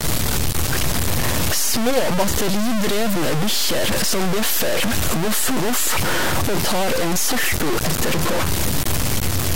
Små batteridrevne bikkjer som bjeffer, voff voff, og tar en salto etterpå.